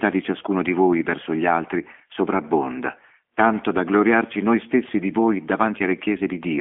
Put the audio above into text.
di ciascuno di voi verso gli altri sovrabbonda, tanto da gloriarci noi stessi di voi davanti alle chiese di Dio,